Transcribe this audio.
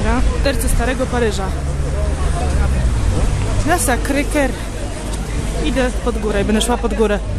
sercu Starego Paryża. Nasa kryker Idę pod górę i będę szła pod górę.